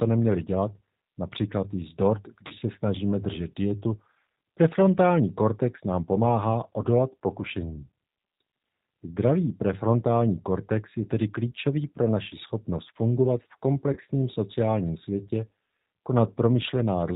neměli dělat, například i z dort, když se snažíme držet dietu, prefrontální kortex nám pomáhá odolat pokušení. Zdravý prefrontální kortex je tedy klíčový pro naši schopnost fungovat v komplexním sociálním světě, konat promyšlená